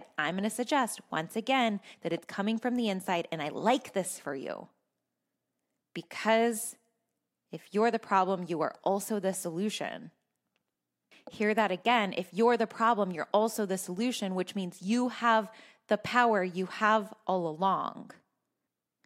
I'm going to suggest once again that it's coming coming from the inside, and I like this for you. Because if you're the problem, you are also the solution. Hear that again. If you're the problem, you're also the solution, which means you have the power you have all along.